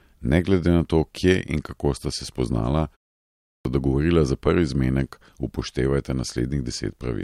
Ne glede na to, kje in kako sta se spoznala, dogovorila za prvi zmenek, upoštevajta naslednjih deset pravil.